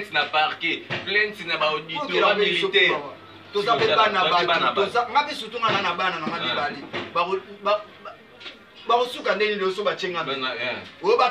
na parquet plainte na baauditora militaire toza mpe bana bato nga mpe sutu nga na na bana nanga ah. mibale bakosuka ndeni leo so batie nga eh. oyo